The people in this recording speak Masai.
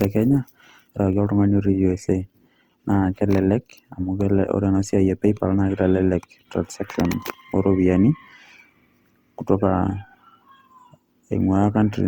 te Kenya, arewaki oltung'ani otii USA. Naa kelelek, amu ore enasiai e PayPal, naa kitelelek transaction oropiyiani, kutoka ing'ua country